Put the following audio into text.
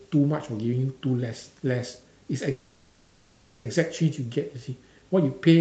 too much or giving you too less less is exact change you get you see what you pay